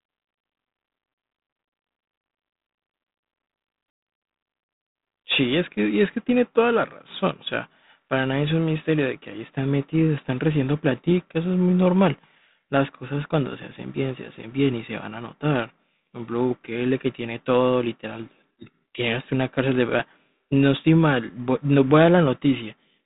Sí, es que, y es que tiene toda la razón. O sea, para nadie es un misterio de que ahí están metidos, están recibiendo platica, eso es muy normal. Las cosas cuando se hacen bien, se hacen bien y se van a notar. Por ejemplo, Bukele que tiene todo, literal, tiene hasta una cárcel de... verdad. No estoy mal, vo- no voy a la noticia,